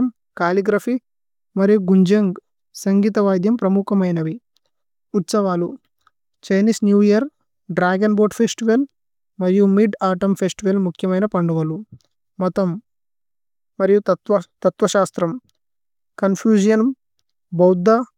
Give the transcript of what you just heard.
Calligraphy മരിയു ഗുന്ജന്ഗ്। സന്ഘിഥ വൈധ്യമ് പ്രമുഖമ് മൈനവി ഉത്ശവലു। Chinese new year dragon boat festival മരിയു। മിദ് ഔതുമ്ന് ഫേസ്തിവല് മുഖ്യ മൈന പന്ദു ഗാലു। മതമ്, മരിയു തത്ത്വ ശസ്ത്രമ് ചോന്ഫുസിഓന് ബോവ്ധ।